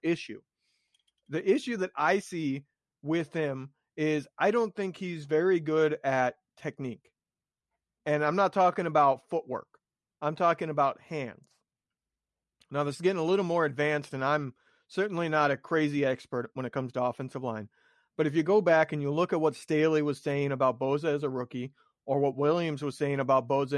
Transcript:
issue. The issue that I see with him is I don't think he's very good at technique. And I'm not talking about footwork. I'm talking about hands. Now this is getting a little more advanced and I'm certainly not a crazy expert when it comes to offensive line. But if you go back and you look at what Staley was saying about Bosa as a rookie, or what Williams was saying about Bosa